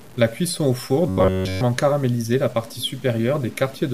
La cuisson au four doit légèrement caraméliser la partie supérieure des quartiers de